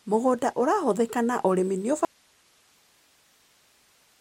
Mũgũnda ũrahũthika na ũrĩmi nĩũbataraga